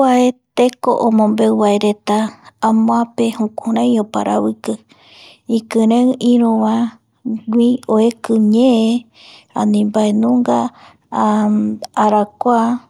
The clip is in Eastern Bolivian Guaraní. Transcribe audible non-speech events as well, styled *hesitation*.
Kuae teko omombeu vaereta amoape jukurai oparaviki ikirei iruvaegui oeki ñee ani mbaenunga *hesitation* arakua